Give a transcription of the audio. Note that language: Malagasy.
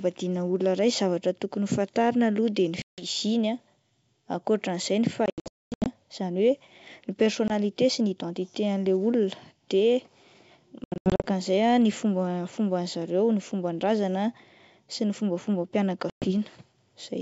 hanambadiana olona iray zavatra tokony ho fantarina aloha de ny fihiziny ah akoatran' izay ny fahiziny izany hoe ny personnalité sy ny identité an'ilay olona de manaraka an'izay ah ny fomba ny fomban'ny zareo, ny fomban-drazana ah sy ny fombafombam-pianakaviana ,izay.